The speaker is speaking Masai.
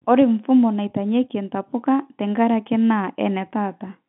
Ore mfumo naitanyekii ntapuka tenkare naa enetaata